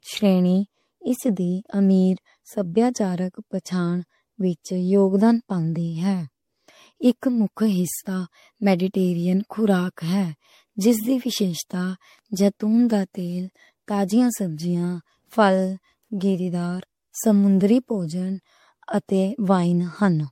قطار اس دی امیر سبھیاچارک پہچان وچ یوگدان پاندی ہے۔ ایہہ اک مُکھی حصہ میڈیٹرینین کھوراک ہے، جس دی خاصیت زیتون دا تیل، تازیاں سبزیاں، پھل، گندم، سمندری کھورا تے وائن ہن۔